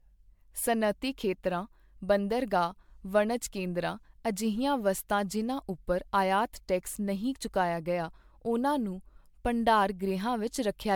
ਸਨਅਤੀ ਖੇਤਰਾਂ ਬੰਦਰਗਾਹ ਵਣਜ ਕੇਂਦਰਾਂ ਅਜਿਹੀਆਂ ਵਸਤਾਂ ਜਿਨ੍ਹਾਂ ਉੱਪਰ ਆਯਾਤ ਟੈਕਸ ਨਹੀਂ ਚੁਕਾਇਆ ਗਿਆ ਉਨ੍ਹਾਂ ਨੂੰ ਭੰਡਾਰ ਗ੍ਰਹਿਆਂ ਵਿੱਚ ਰੱਖਿਆ